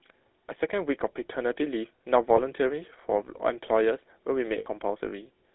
A second week of paternity leave now voluntary for employers will be made compulsory